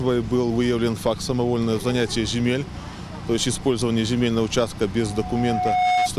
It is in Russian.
был выявлен факт самовольного занятия земель, то есть использование земельного участка без документа,